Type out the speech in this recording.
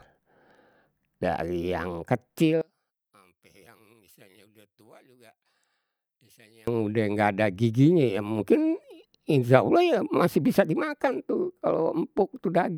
Dari yang kecil, ampe yang istilahnye udah tua juga istilahnye yang udah nggak ada giginya, ya mungkin insyaallah ya masih bisa dimakan tu kalo empuk tu daging.